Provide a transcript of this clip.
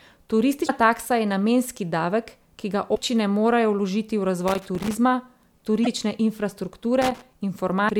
Turistična taksa je namenski davek, ki ga občine morajo vložiti v razvoj turizma, turistične infrastrukture, informacije,